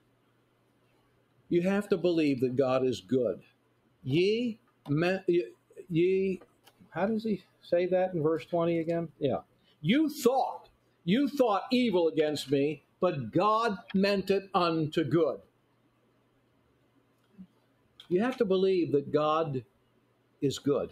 You have to believe that God is good. Ye, me, ye, how does he say that in verse 20 again? Yeah. You thought, you thought evil against me, but God meant it unto good. You have to believe that God is good